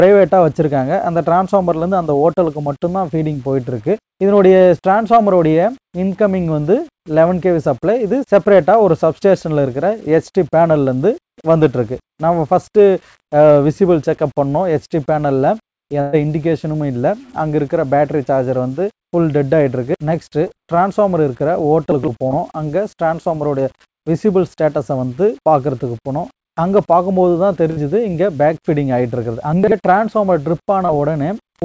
ப்ரைவேட்டாக வச்சுருக்காங்க அந்த டிரான்ஸ்ஃபார்மர்லேருந்து அந்த ஹோட்டலுக்கு மட்டும்தான் ஃபீடிங் போயிட்டுருக்கு இதனுடைய டிரான்ஸ்ஃபார்மருடைய இன்கமிங் வந்து லெவன் கேவி சப்ளை இது செப்பரேட்டாக ஒரு சப்ஸ்டேஷனில் இருக்கிற ஹெச்டி பேனல்லேருந்து வந்துட்டுருக்கு நம்ம ஃபஸ்ட்டு விசிபிள் செக்அப் பண்ணோம் ஹெச்டி பேனலில் எந்த இண்டிகேஷனும் இல்லை அங்கே இருக்கிற பேட்டரி சார்ஜர் வந்து ஃபுல் டெட் ஆகிட்டுருக்கு நெக்ஸ்ட்டு டிரான்ஸ்ஃபார்மர் இருக்கிற ஹோட்டலுக்கு போனோம் அங்கே டிரான்ஸ்ஃபார்மருடைய விசிபிள் ஸ்டேட்டஸை வந்து பார்க்குறதுக்கு போனோம் அங்கே பார்க்கும்போது தான் தெரிஞ்சுது இங்கே பேக் ஃபீடிங் ஆகிட்டு இருக்கிறது அங்கே டிரான்ஸ்ஃபார்மர் ட்ரிப் ஆன உடனே